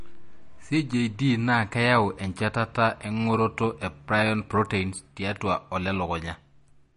CJD naa keyau enchatata engoroto e prion proteins tiatua olelukunya.